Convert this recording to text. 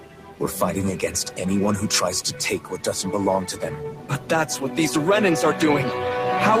We're fighting against anyone who tries to take what doesn't belong to them. But that's what these Renans are doing! How